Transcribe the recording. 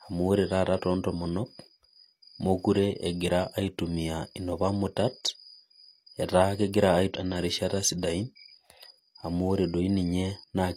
to ntomonok mekure egirra aitumia napa mutat etaa kegira aitumia sidan amu keirowua doi ninye